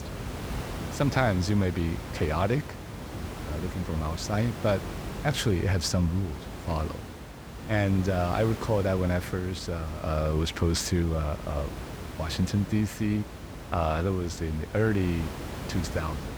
Sometimes you may be chaotic, mm. uh, looking from outside, but actually have some rules to follow. And uh, I recall that when I first uh, uh was posed to uh, uh, Washington, D.C., that was in the early 2000s.